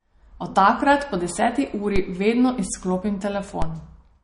Od takrat po deseti uri vedno izklopim telefon.